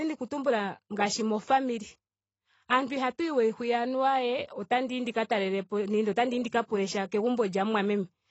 dhini okutumbula ngaashi mo family aantu ihatu hiwa hwiya anuwa aayee otandiyi ndika talelepo nenge otandiyi ndika pule sha kegumbo lyamu mwameme.